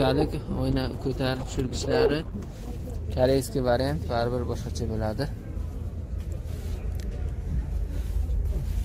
oyna ko'tarib tushirgichlari koreyskiy variant baribir boshqacha bo'ladi